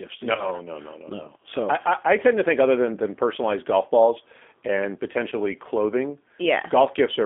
gifts. Either. no, no, no, no. So I, I tend to think other than than personalized golf balls and potentially clothing, yeah, golf gifts are